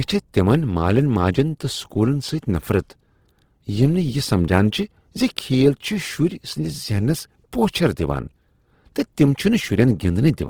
چھےٚ تمن مالین ماجن تہٕ سکولن سۭتۍ نفرت یم نہٕ یہ سمجان چھِ ز کھیل چھ شرۍ سنٛدس ذہنس پوچھر دوان تہٕ تِم چھنہ شرین گنٛدنہٕ دِوان۔